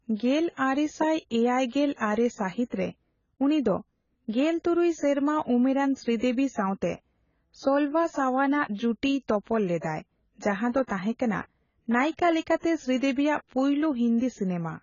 ᱜᱮᱞ ᱟᱨᱮ ᱥᱟᱭ ᱮᱭᱟᱭ ᱜᱮᱞ ᱟᱨᱮ ᱥᱟᱹᱦᱤᱛᱨᱮ, ᱩᱱᱤ ᱫᱚ ᱜᱮᱞ ᱛᱩᱨᱩᱭ ᱥᱮᱨᱢᱟ ᱩᱢᱮᱨᱟᱱ ᱥᱨᱤᱫᱮᱵᱤ ᱥᱟᱣᱛᱮ ᱥᱚᱞᱵᱷᱟ ᱥᱟᱣᱟᱱᱼᱟᱜ ᱡᱩᱴᱤᱭ ᱛᱚᱯᱚᱞ ᱞᱮᱫᱟᱭ, ᱡᱟᱦᱟᱸᱫᱚ ᱛᱟᱦᱮᱱᱠᱟᱱᱟ ᱱᱟᱭᱤᱠᱟ ᱞᱮᱠᱟᱛᱮ ᱥᱨᱤᱫᱮᱵᱤᱭᱟᱜ ᱯᱩᱭᱞᱩ ᱦᱤᱱᱫᱤ ᱥᱤᱱᱟᱹᱢᱟ ᱾